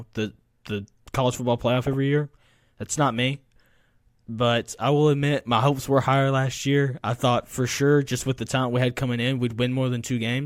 the the college football playoff every year. That's not me. But I will admit my hopes were higher last year. I thought for sure, just with the talent we had coming in, we'd win more than two games.